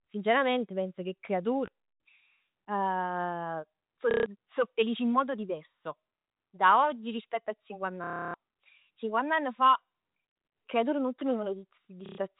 sincerament penso che 'e creatur, so so felici in modo diverso, da oggi rispetto a cinquant'anni Cinquant'anni fa 'e creatur nun teneven tutt sti distrazioni